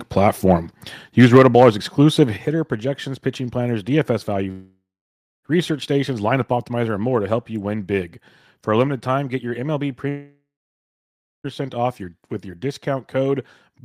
platform. Use Rotoballer's exclusive hitter projections, pitching planners, DFS value research stations, lineup optimizer, and more to help you win big. For a limited time, get your MLB Premium 10% off your with your discount code